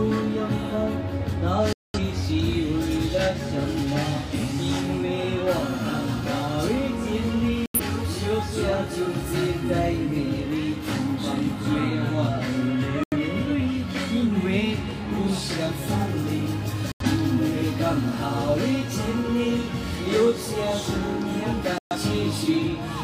拥抱，到底是为了什么？因为我刚好遇见你，留下足迹在美丽，放给我的美丽。因为不想分离，因为刚好遇见你，有些思念的季节，